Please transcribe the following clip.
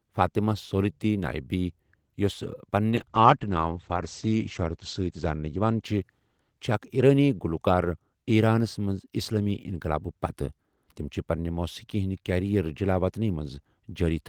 Fatima Solati نایبی ، یُس پننہٕ آرٹ نام فارسی شۄہرت سۭتۍ زاننہٕ یوان چھِ، چھ اَکھ ایرانی گلوکار ایرانس مَنٛز اسلامی انقلابہٕ پتہٕ، تم چھِ پننہٕ موٗسیٖقی ہنٛد کیریئر جلاوطن مَنٛز جاری